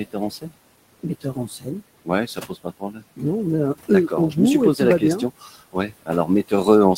metteur en scène Metteur en scène. Ouais, ça pose pas de problème. Non, mais euh, d'accord. Je me suis posé la question. Ouais. Alors mettez-le en